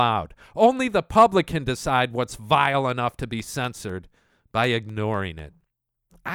allowed. Only the public can decide what's vile enough to be censored by ignoring it. I